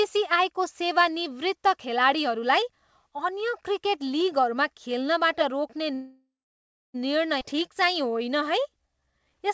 बिसिसिआईको सेवानिवृत्त खेलाडीहरूलाई अन्य क्रिकेट लिगहरूमा खेल्नबाट रोक्ने निर्णय ठिकचाहिँ होइन है।